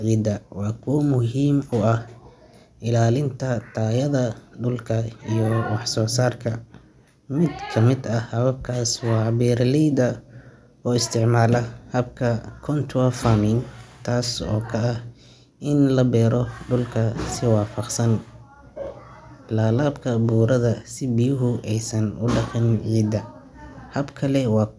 ciidda waa kuwo muhiim u ah ilaalinta tayada dhulka iyo waxsoosaarka. Mid ka mid ah hababkaas waa beeraleyda oo isticmaala habka contour farming, taas oo ah in la beero dhulka si waafaqsan laalaabka buuraha si biyuhu aysan u dhaqin ciidda. Hab kale waa